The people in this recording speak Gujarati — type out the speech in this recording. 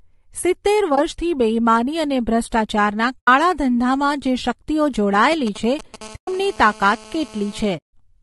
સિત્તેર વર્ષથી બેઇમાની અને ભ્રષ્ટાચારના કાળા ધંધામાં જે શકિતઓ જોડાયેલી છે, તેમની તાકાત કેટલી છે!